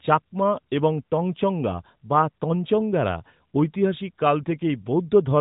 চাকমা এবং টংচঙ্গ্যা বা তঞ্চঙ্গ্যারা, ঐতিহাসিক কাল থেকেই বৌদ্ধ